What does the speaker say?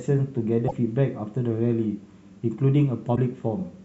sessions to gather feedback after the Rally including a public forum